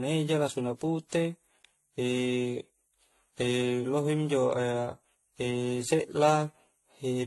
eja' lasuna pute' e' e' lohe' injo e' se'la e'